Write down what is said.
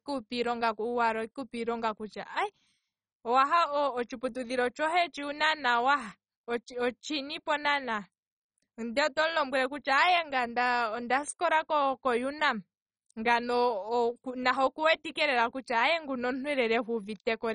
iilonga waala ekupe iilonga kutya aye, otshiputudhilo shiwa ha otshini po naana, kutya aye ngaye ondasikola kounam nahe okuwete lela kutya aye nguno nomuntu lela uuviteko